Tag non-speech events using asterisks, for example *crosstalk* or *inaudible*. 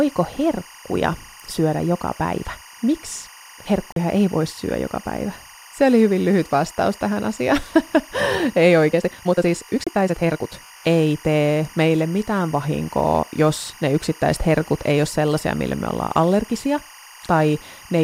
voiko herkkuja syödä joka päivä? Miksi herkkuja ei voi syödä joka päivä? Se oli hyvin lyhyt vastaus tähän asiaan. *laughs* ei oikeasti. Mutta siis yksittäiset herkut ei tee meille mitään vahinkoa, jos ne yksittäiset herkut ei ole sellaisia, millä me ollaan allergisia, tai ne